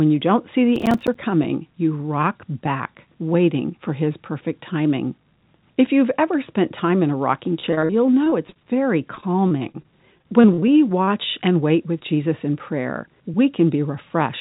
When you don't see the answer coming, you rock back, waiting for his perfect timing. If you've ever spent time in a rocking chair, you'll know it's very calming. When we watch and wait with Jesus in prayer, we can be refreshed